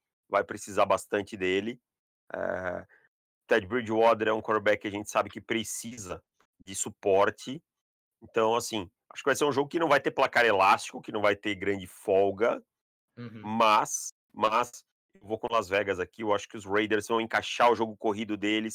vai precisar bastante dele. É, Ted Bridgewater é um quarterback que a gente sabe que precisa de suporte. Então, assim, acho que vai ser um jogo que não vai ter placar elástico, que não vai ter grande folga, uhum. mas, mas eu vou com Las Vegas aqui. Eu acho que os Raiders vão encaixar o jogo corrido deles.